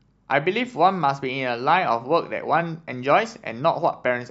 I believe one must be in a line of work that one enjoys and not what parents